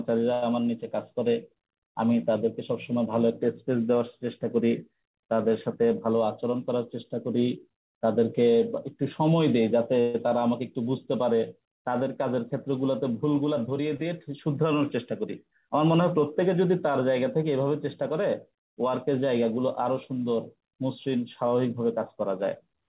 কর্মচারীরা আমার নিচে কাজ করে আমি তাদেরকে সবসময় ভালো একটা স্পেস দেওয়ার চেষ্টা করি তাদের সাথে ভালো আচরণ করার চেষ্টা করি তাদেরকে বা- একটু সময় দেই যাতে তারা আমাকে একটু বুঝতে পারে তাদের কাজের ক্ষেত্রগুলোতে ভুলগুলা ধরিয়ে দিয়ে ঠিক শুধরানোর চেষ্টা করি আমার মনে হয় প্রত্যেকে যদি তার জায়গা থেকে এভাবে চেষ্টা করে ওয়ার্কের জায়গাগুলো আরো সুন্দর মসৃণ স্বাভাবিকভাবে কাজ করা যায়